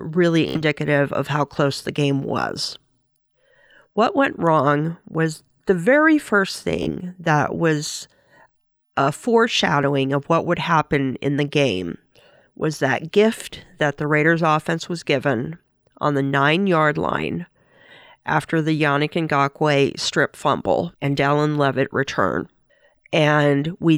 really indicative of how close the game was. What went wrong was the very first thing that was a uh, foreshadowing of what would happen in the game was that gift that the Raiders offense was given on the nine yard line after the Yannick Ngakoue strip fumble and Dallin Leavitt return and we